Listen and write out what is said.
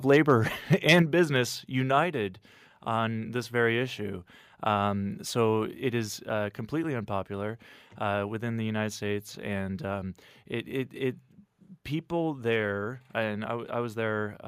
labor and business united on this very issue. Um, so it is uh, completely unpopular uh, within the United States, and um, it, it it people there, and I, I was there